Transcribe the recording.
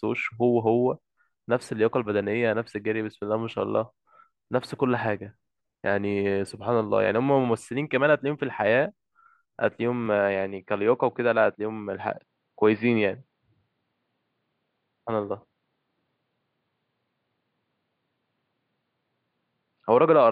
وشه هو هو نفس اللياقة البدنية نفس الجري بسم الله ما شاء الله نفس كل حاجة يعني سبحان الله يعني هم ممثلين كمان هتلاقيهم في الحياة هتلاقيهم آه، يعني كلياقة وكده لا هتلاقيهم الحق كويسين يعني سبحان الله هو راجل أقرع